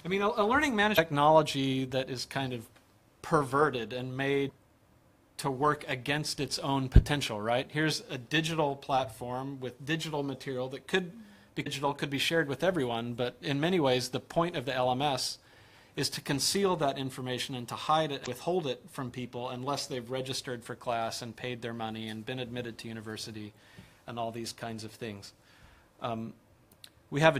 I mean, a, a, learning management technology that is kind of perverted and made to work against its own potential, right? Here's a digital platform with digital material that could, digital, could be shared with everyone, but in many ways, the point of the LMS is to conceal that information and to hide it withhold it from people unless they've registered for class and paid their money and been admitted to university and all these kinds of things. Um, we have a